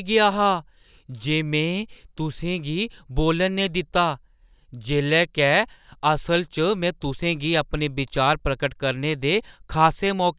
गेआ हा जे में तुसें गी बोलन नेईं दित्ता, जेल्लै के असलै च में तुसें गी अपने विचार प्रगट करने दे खासे मौके